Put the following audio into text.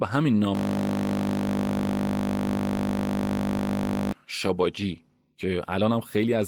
به همین نام شاباجی که الانم خیلی از